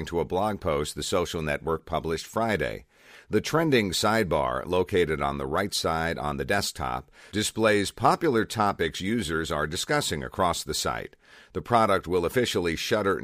to a blog post the social network published Friday. The trending sidebar, located on the right side on the desktop, displays popular topics users are discussing across the site. The product will officially shutter